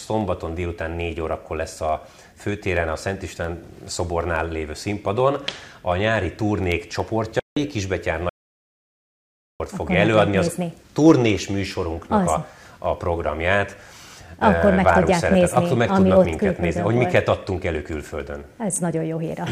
szombaton délután 4 órakor lesz a főtéren, a Szent István szobornál lévő színpadon. A nyári turnék csoportja Kisbetyár, fogja előadni az turnés műsorunknak az. a, a programját akkor meg tudják nézni, akkor meg ami tudnak minket nézni, hogy miket adtunk elő külföldön. Ez nagyon jó hír,